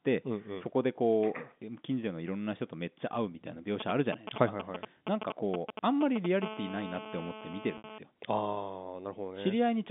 て、うんうん、そこでこう近所のいろんな人とめっちゃ会うみたいな描写あるじゃないですか、はいはいはい、なんかこうあんまりリアリティないなって思って見てるですよあなるほど、ね、知り合いにち